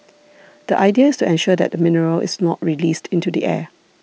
the idea is to ensure that the mineral is not released into the air